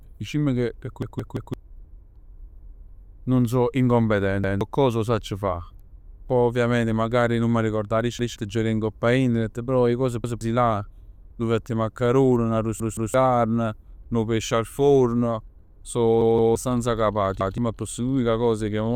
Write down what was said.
Dicimm che che cucinà nun so incopretente, coccos sacc fa, poi ovviamente magari nun m'arricord 'a ricett, aggia vede ngopp a internet, però 'e cose basilari. Nu piatt 'e maccarun, n'arrostut 'e carn, nu pesce al forno, so so abbastanza capace. Dicimm che l'unica cosa che